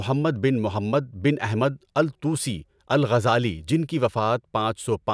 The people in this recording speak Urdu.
محمد بن محمد بن احمد الطوسی الغزالی جن کی وفات پانچ سو